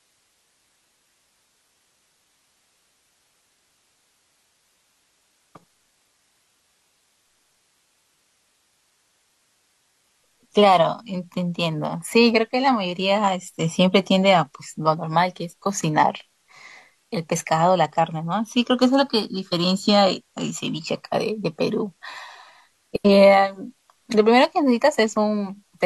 Claro, en- te entiendo. Sí, creo que la mayoría este, siempre tiende a pues, lo normal que es cocinar el pescado, la carne, ¿no? Sí, creo que eso es lo que diferencia el, el ceviche acá de, de Perú. Eh, lo primero que necesitas es un